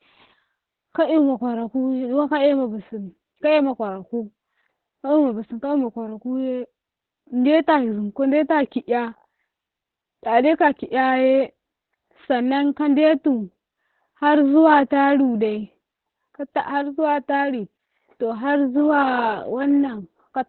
ka euma kwaraku yiɗ ka e ma busum ka ema kwarakuye, ka ema busum ka ema kwarakuye ndetuya zunkun ndetu a ki'ya, 'yaneka a ki'yaye, sannan kandetu har zuwa taru dai kata har zuwa tari to har zuwa ayam ka